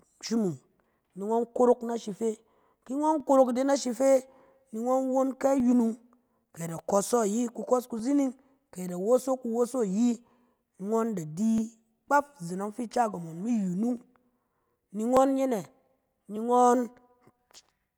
shumung, ni ngɔn korok na shi fe. Ki ngɔn korok na shi fe, ni ngɔn won ke na yunung, kɛ da kɔsɔ ayi kukɔs kuzining, kɛ da woso kuwoso ayi, ngɔn da di, kpaf izen ɔng fi ica gam ngɔn mi yunung, ni ngɔn nye anɛ? Ni ngɔn-